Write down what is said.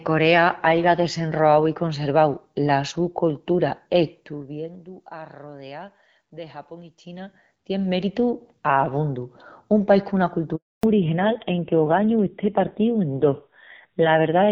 Corea aiga desenroau i conservau la su coltura estuviendu arrodeá de Japón i China tien méritu abondu. Un país con una coltura original enque ogañu esté partíu en dos. La verdá